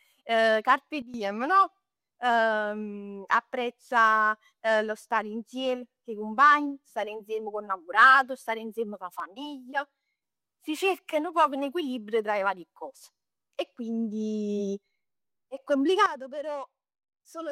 carpe diem no? Apprezza lo stare insieme cu 'e cumpagn, stare insieme cu 'o 'nnammurat, stare insieme cu 'a famiglia. Si cerca nu poc n'equilibrio tra 'e varie cos. E quindi è complicato, però solo